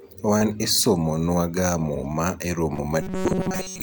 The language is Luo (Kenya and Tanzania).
wan isomo nwaga muma e romo maduong' ma higa